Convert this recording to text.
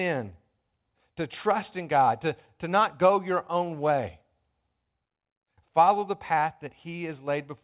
sin, to trust in God, to, to not go your own way. Follow the path that He has laid before